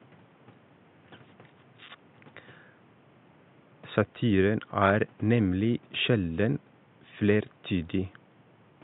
Satiren er nemlig sjelden flertydig.